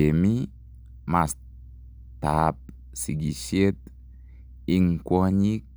Ngeme mastaap sigishet ing kwonyink